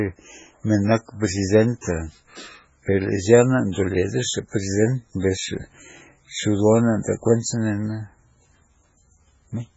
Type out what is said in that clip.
men nak presidenta per zyana na ndoledaxa president mbesxa, xud goana nda kuent ze nena, mbay